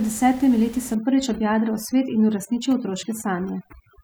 desetimi leti sem prvič objadral svet in uresničil otroške sanje.